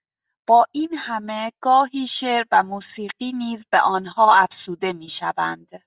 با این همه گاهی شعر و موسیقی نیز به آنها افزوده میشوند